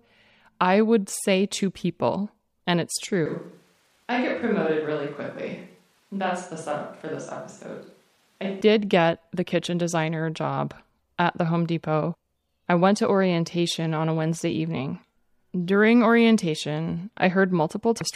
I would say to people, and it's true, I get promoted really quickly. That's the setup for this episode. I did get the kitchen designer job at the Home Depot. I went to orientation on a Wednesday evening. During orientation, I heard multiple store